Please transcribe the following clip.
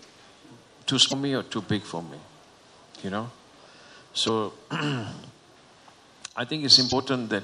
too small me or too big for me you know. So I think it's important